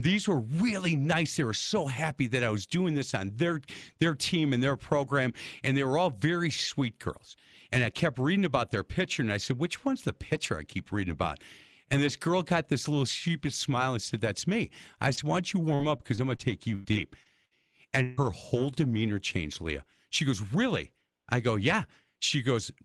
these were really nice. They were so happy that I was doing this on their their team and their program, and they were all very sweet girls. And I kept reading about their pitcher, and I said, "Which one's the pitcher?" I keep reading about. And this girl got this little sheepish smile and said, "That's me." I said, "Why don't you warm up? Because I'm gonna take you deep." And her whole demeanor changed, Leah. She goes, "Really?" I go, "Yeah." She goes,